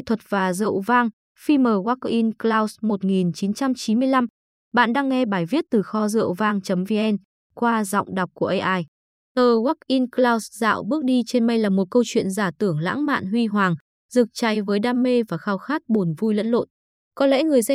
thuật và rượu vang, phim Walk in Klaus 1995. Bạn đang nghe bài viết từ kho rượu vang.vn qua giọng đọc của AI. Tờ Walk in Klaus dạo bước đi trên mây là một câu chuyện giả tưởng lãng mạn huy hoàng, rực cháy với đam mê và khao khát buồn vui lẫn lộn. Có lẽ người dân